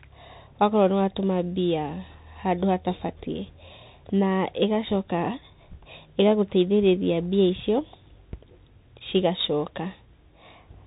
akorwo nĩ watũma mbia handũ hatabatiĩ. Na ĩgacoka ĩgagũteithĩrĩria mbia icio cigacoka